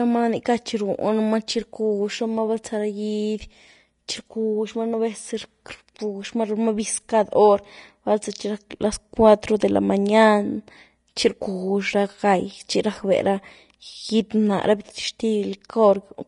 ra maní cad chi rúnramaa, chi rcuzhramaa bal zara gyíedy, chi rcuizhmaa nubéz chi rcuzhmaa runmaa bizy cad hor, bal za chi rac' las cuatro de la manyán, chi rcuzh ra gái, rac' bera gyíedy mna, ra bizhtilly